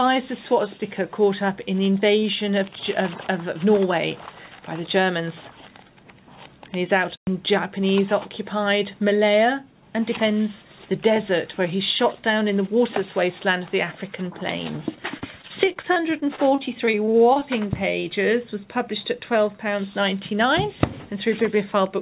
the swastika caught up in the invasion of, of, of Norway by the Germans and out in Japanese occupied Malaya and defends the desert where he's shot down in the waterless wasteland of the African plains. 643 whopping pages was published at £12.99 and through bibliophile